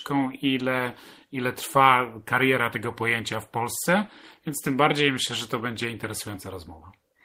ile, ile trwa kariera tego pojęcia w Polsce, więc tym bardziej myślę, że to będzie interesująca rozmowa.